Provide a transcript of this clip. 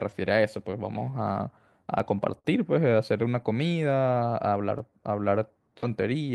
refiere a eso, pues vamos a, a compartir, pues a hacer una comida, a hablar, a hablar tonterías